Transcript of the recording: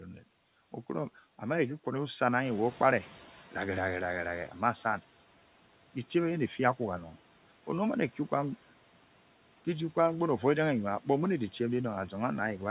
oned. okwe. o-sad auyi-wa okpre va-ke-vake didymd eyen di-kanong oned o'man-eku kijii kevan kpod but mu'ne didyme ndi-de nong. a'zong baned auyi-ka-ola